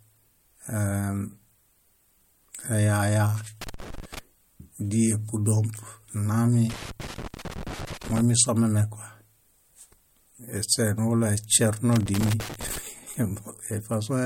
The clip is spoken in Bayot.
eyaya, díe kúdomp nnami moimisomiamekua. Eśeenuġuɭoe śernodimi « rire » efasõe